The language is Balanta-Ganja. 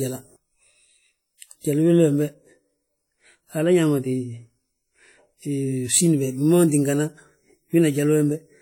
jala. Jali willi wembe, Haala ñaamate bsín be, bi ma tíngana, wina jali wembe,